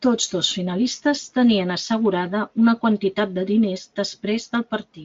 Tots dos finalistes tenien assegurada una quantitat de diners després del